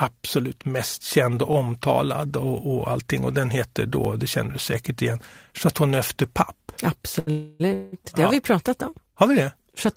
absolut mest känd och omtalad och, och allting och den heter då, det känner du säkert igen, Chateauneuf du Pape. Absolut, det ja. har vi pratat om. Har vi det?